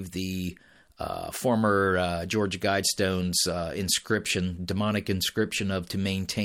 the uh, former uh, Georgia Guidestones uh, inscription, demonic inscription of to maintain